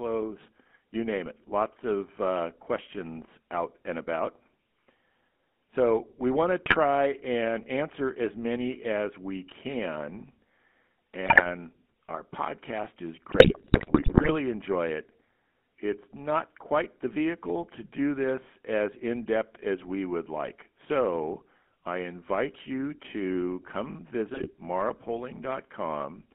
flows, you name it. Lots of uh, questions out and about. So we want to try and answer as many as we can. And our podcast is great. We really enjoy it. It's not quite the vehicle to do this as in depth as we would like. So I invite you to come visit marapoling.com,